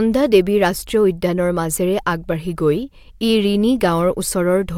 নন্দা দেৱী ৰাষ্ট্ৰীয় উদ্যানৰ মাজেৰে আগবাঢ়ি গৈ ই ৰিণি গাঁৱৰ ওচৰৰ